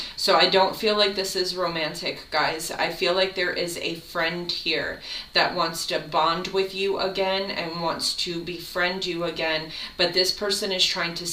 So I don't feel like this is romantic, guys. I feel like there is a friend here that wants to bond with you again and wants to befriend you again, but this person is trying to